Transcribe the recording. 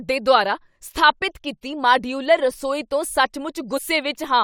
ਦੁਆਰਾ ਸਥਾਪਿਤ ਕੀਤੀ ਮਾਡਯੂਲਰ ਰਸੋਈ ਤੋਂ ਸੱਚਮੁੱਚ ਗੁੱਸੇ ਵਿੱਚ ਹਾਂ।